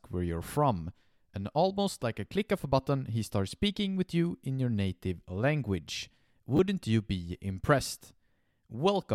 where you're from. And almost like a click of a button, he starts speaking with you in your native language. Wouldn't you be impressed? Welcome